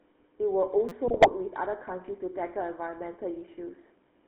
it will also work with other country to tackle environmental issues